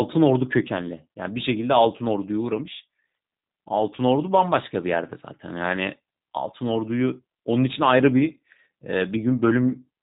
Altın Ordu kökenli. Yani bir şekilde Altın Ordu'ya uğramış. Altın Ordu bambaşka bir yerde zaten. Yani Altın Ordu'yu onun için ayrı bir e, bir gün bölüm